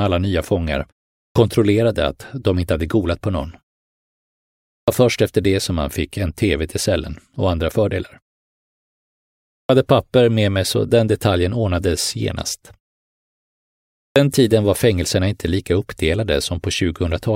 alla nya fångar och kontrollerade att de inte hade golat på någon. var först efter det som man fick en TV till cellen och andra fördelar. hade papper med mig så den detaljen ordnades genast. På den tiden var fängelserna inte lika uppdelade som på 2000-talet.